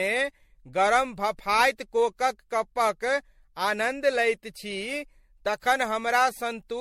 गरम भफाइत कोक क कपक आनन्द लैत छी तखन हमरा सन्तुष्टि